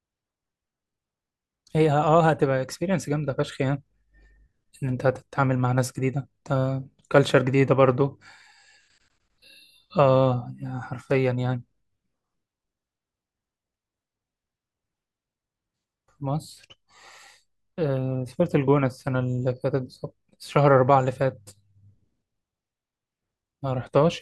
هي اه هتبقى اكسبيرينس جامده فشخ يعني ان انت هتتعامل مع ناس جديده كلتشر جديده برضو اه يعني حرفيا يعني في مصر آه سافرت الجونه السنه اللي فاتت بالظبط شهر أربعة اللي فات ما رحتهاش